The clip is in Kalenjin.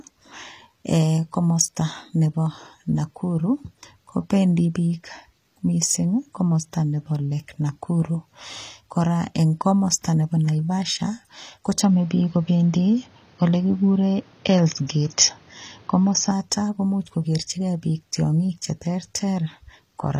komosta neu Nakuru kopendi piik mising komosta nebo lake Nakuru kora eng komosta nebo Naivasha kocham kobendi piik elekikure Hells gate komosata komuch kokerchige piik tiongik cheterter kora.